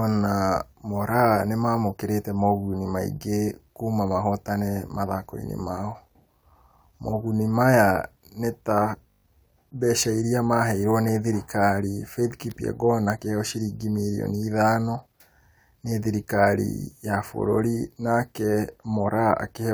na Moraa nĩ mamũkĩrĩte moguni maingĩ kuma mahotane mathako-inĩ mao. Moguni maya nĩ ta mbeca iria maheirwo nĩ thirikari. Faith Kipyegon akĩheyo ciringi mirioni ithano nĩ thirikari ya bũrũri, nake Moraa akĩheo